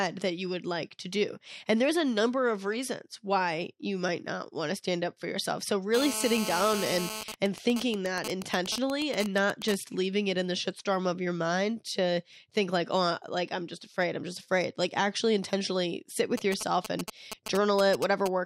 that you would like to do. And there's a number of reasons why you might not want to stand up for yourself. So really sitting down and and thinking that intentionally and not just leaving it in the shitstorm of your mind to think like, "Oh, like I'm just afraid, I'm just afraid." Like actually intentionally sit with yourself and journal it, whatever works